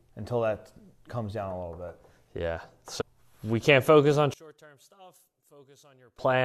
until that comes down a little bit. Yeah. So we can't focus on short-term stuff. Focus on your plan.